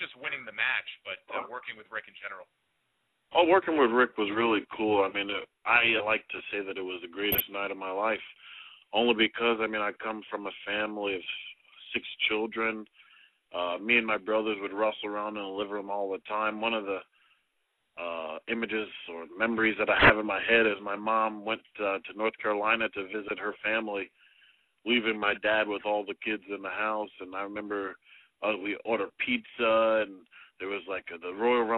just winning the match, but uh, working with Ric in general. Oh, working with Ric was really cool. I mean, uh, I like to say that it was the greatest night of my life, only because I mean I come from a family of six children. Uh, me and my brothers would wrestle around in the living room all the time. One of the uh, images or memories that I have in my head as my mom went uh, to North Carolina to visit her family, leaving my dad with all the kids in the house. And I remember uh, we ordered pizza, and there was like a, the Royal